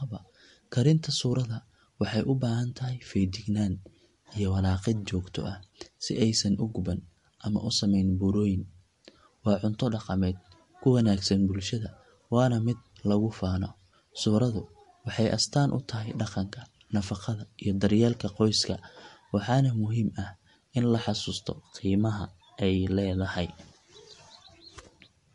qaba. Karinta suurada waxay u baahan tahay feejignaan iyo walaaqid joogto ah si aysan u guban ama u samayn burooyin. Waa cunto dhaqameed ku wanaagsan bulshada waana mid lagu faano. Suuradu waxay astaan u tahay dhaqanka, nafaqada iyo daryeelka qoyska waxaana muhiim ah in la xasuusto qiimaha ay leedahay.